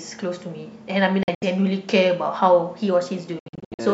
is close to me and I mean I generally care about how he or she is doing so